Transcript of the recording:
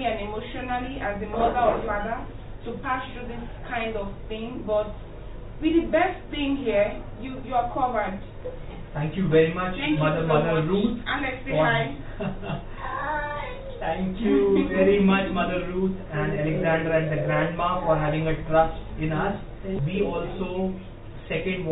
and emotionally as a mother or father to pass through this kind of thing, but with the best thing here, you, you are covered. Thank you very much, Thank Mother, so Mother much. Ruth. Alex, say hi. Thank you very much, Mother Ruth and Alexandra and the grandma for having a trust in us. We also second